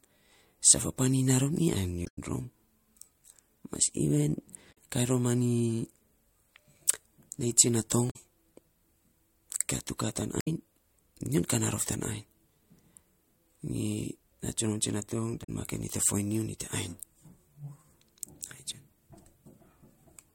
saf a pan nyi naa rom nyi ain nyiun rom nei tsinatong. Kia tu kaa tan ainy nyi ainy nyiun ka naa rof tan ainy. Nyi na tsun rom tsinatong nyi te foiny nyiun, nyiun te ainy ai tsun.